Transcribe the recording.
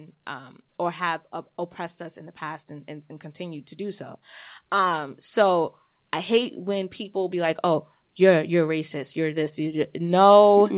um, or have uh, oppressed us in the past and, and, and continue to do so um, so i hate when people be like oh you're you're racist you're this you're no